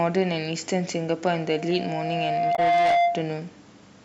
northern and eastern Singapore in the late morning and early afternoon